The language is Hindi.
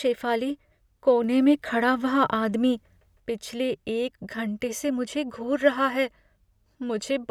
शेफाली! कोने में खड़ा वह आदमी पिछले एक घंटे से मुझे घूर रहा है। मुझे